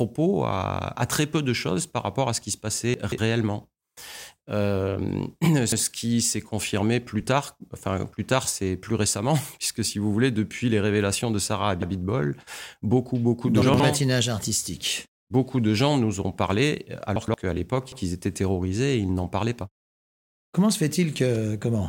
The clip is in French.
propos à, à très peu de choses par rapport à ce qui se passait réellement. Euh, ce qui s'est confirmé plus tard, enfin plus tard, c'est plus récemment, puisque si vous voulez, depuis les révélations de Sarah Abitbol, beaucoup, beaucoup de gens. Dans le patinage artistique. Beaucoup de gens nous ont parlé, alors qu'à l'époque, ils étaient terrorisés et ils n'en parlaient pas. Comment se fait-il que. Comment